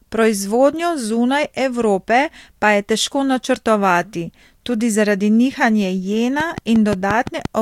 Proizvodnjo zunaj Evrope pa je težko načrtovati, tudi zaradi nihanja jena in dodatne